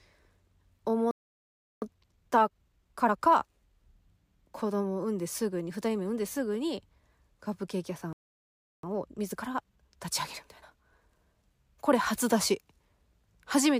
思ったからか子供産んですぐに2人目産んですぐにカップケーキ屋さんを自ら立ち上げるみたいなこれ初出し初め